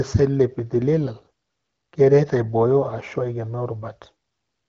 iceelli leepithelial keret aibooyo ashu aikenoo irubat.